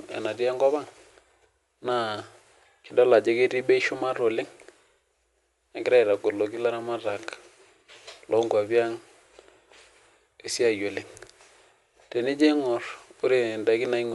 ebatii enkopang idol ajo ketii bei shumata oleng negira aitogoliki laramatak lonkwapi aang esiai oleng tenino aingur ore ndakin naingua